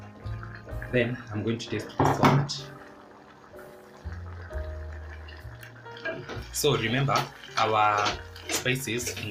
Then I'm going to test the salt. So remember, our spices